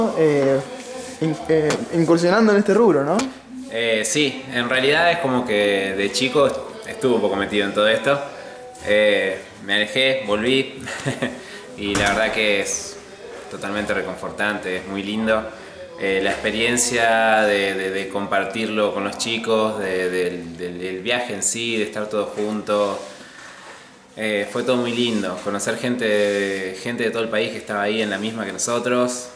eh, eh, incursionando en este rubro, ¿no? Eh, sí, en realidad es como que de chico estuve un poco metido en todo esto. Eh, me alejé, volví y la verdad que es totalmente reconfortante, es muy lindo. Eh, la experiencia de, compartirlo con los chicos, del, viaje en sí, de estar todos juntos, eh, fue todo muy lindo. Conocer gente, gente de todo el país que estaba ahí en la misma que nosotros,